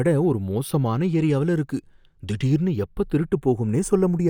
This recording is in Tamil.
கடை ஒரு மோசமான ஏரியாவுல இருக்கு, திடீர்னு எப்ப திருட்டுப் போகும்னே சொல்ல